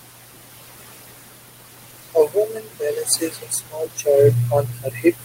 A woman balances a small child on her hip.